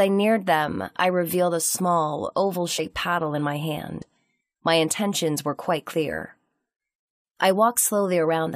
I neared them, I revealed a small, oval shaped paddle in my hand. My intentions were quite clear. I walked slowly around